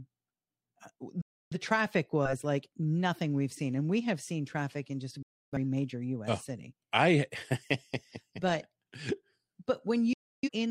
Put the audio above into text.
the traffic was like nothing we've seen and we have seen traffic in just about every major US oh, city. I But but when you in